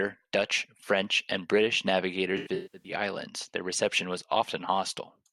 Later, Dutch, French and British navigators visited the islands; their reception was often hostile.